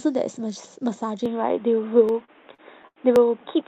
that is mas~ massaging right they will they will keep talking to each